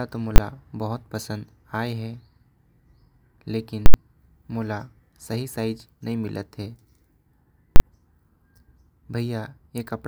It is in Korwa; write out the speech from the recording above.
मोला बहुत पसंद आइस है। लेकिन मोला सही साइज नही मिले भैया ऐ